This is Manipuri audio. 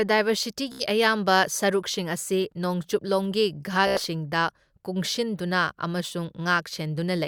ꯕꯥꯏꯑꯣꯗꯥꯏꯕꯔꯁꯤꯇꯤꯒꯤ ꯑꯌꯥꯝꯕ ꯁꯔꯨꯛꯁꯤꯡ ꯑꯁꯤ ꯅꯣꯡꯆꯨꯞꯂꯣꯝꯒꯤ ꯘꯥꯠꯁꯤꯡꯗ ꯀꯨꯡꯁꯤꯟꯗꯨꯅ ꯑꯃꯁꯨꯡ ꯉꯥꯛ ꯁꯦꯟꯗꯨꯅ